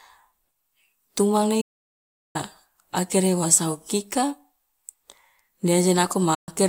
tumang nege akere wa sahu kika de aje nako ma akere